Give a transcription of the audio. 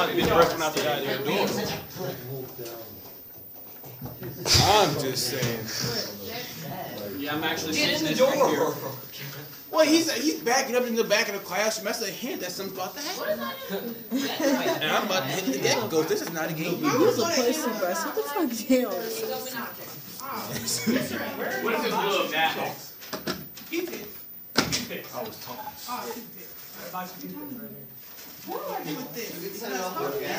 I'm out the guy there I'm just saying. Yeah, I'm actually Get in the door. Right well, he's he's backing up in the back of the classroom. That's a hint that something's about to happen. and I'm about to hit the deck and this is not a game. You was a place of rest. What the fuck, damn? what is this little now? He's it. He's it. I was talking. Oh, keep it. What do I do with this? I